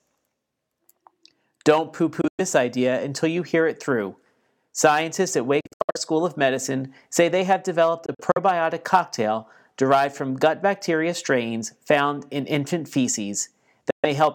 Don't poo poo this idea until you hear it through. Scientists at Wake Forest School of Medicine say they have developed a probiotic cocktail derived from gut bacteria strains found in infant feces that may help